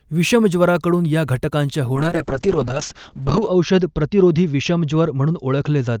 विषमज्वराकडून या घटकांच्या होणाऱ्या प्रतिरोधास बहुऔषध प्रतिरोधी विषमज्वर म्हणून ओळखले